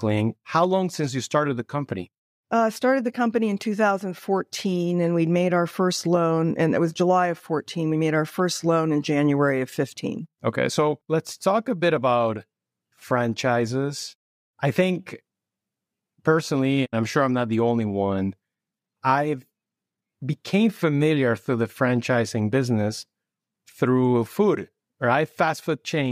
How long since you started the company? Uh, started the company in 2014, and we made our first loan, and it was July of 14. We made our first loan in January of 15. Okay, so let's talk a bit about franchises. I think personally, I'm sure I'm not the only one. I've became familiar through the franchising business through food right? Fast food